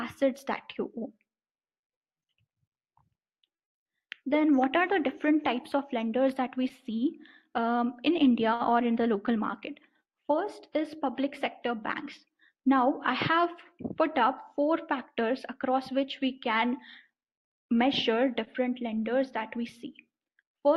assets that you own then what are the different types of lenders that we see um, in India or in the local market? First is public sector banks. Now, I have put up four factors across which we can measure different lenders that we see.